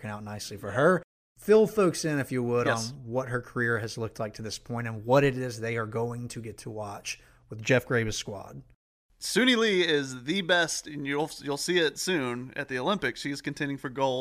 out nicely for her. Fill folks in, if you would, yes. on what her career has looked like to this point and what it is they are going to get to watch with Jeff Graves' squad. Suni Lee is the best, and you'll you'll see it soon at the Olympics. She's contending for gold